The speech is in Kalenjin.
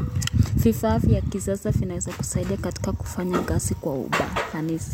Vifaa vya kisasa vinaweza kusaidia katika kufanya kazi kwa ufanisi.